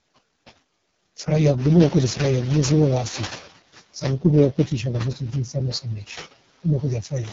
frahia kudumo ukweli frahia guluzo ulafi saa vukundu yankwete shanga mvo chinki sana samaisha imekulia furahia ya